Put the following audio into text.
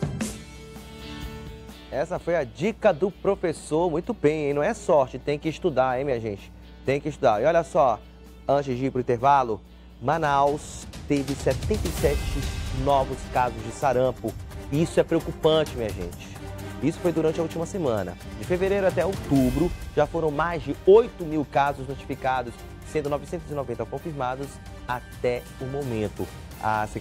Essa foi a dica do professor. Muito bem, hein? Não é sorte, tem que estudar, hein, minha gente? Tem que estudar. E olha só, antes de ir para o intervalo, Manaus teve 77 novos casos de sarampo. Isso é preocupante, minha gente. Isso foi durante a última semana. De fevereiro até outubro, já foram mais de 8 mil casos notificados, sendo 990 confirmados até o momento. A